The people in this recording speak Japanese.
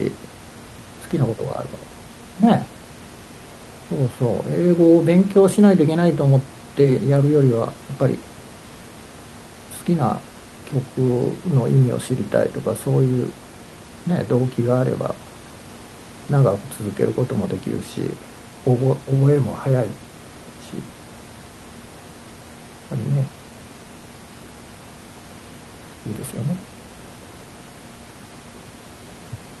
好きなことがあるのは。ねそうそう、英語を勉強しないといけないと思ってやるよりは、やっぱり好きな曲の意味を知りたいとか、そういう、ね、動機があれば、長く続けることもできるし、覚え、覚えも早いし、やっぱりね、いいですよね。